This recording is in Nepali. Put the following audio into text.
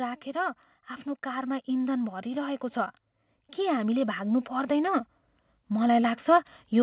राखेर आफ्नो कारमा इन्धन भरिरहेको छ। के हामीले भाग्नु पर्दैन? मलाई लाग्छ यो